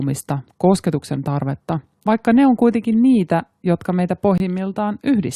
luopumista, kosketuksen tarvetta, vaikka ne on kuitenkin niitä, jotka meitä pohjimmiltaan yhdistää.